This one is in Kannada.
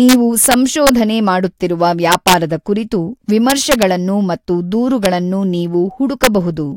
ನೀವು ಸಂಶೋಧನೆ ಮಾಡುತ್ತಿರುವ ವ್ಯಾಪಾರದ ಕುರಿತು ವಿಮರ್ಶೆಗಳನ್ನು ಮತ್ತು ದೂರುಗಳನ್ನು ನೀವು ಹುಡುಕಬಹುದು.